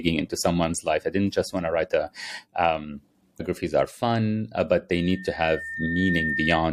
digging into someone's life. I didn't just want to write a um, biographies are fun, uh, but they need to have meaning beyond